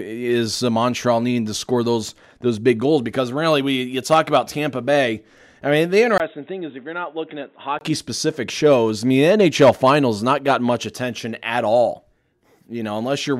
is Montreal needing to score those those big goals because really, we you talk about Tampa Bay. I mean, the interesting thing is if you're not looking at hockey specific shows, I mean, the NHL Finals not gotten much attention at all. You know, unless you're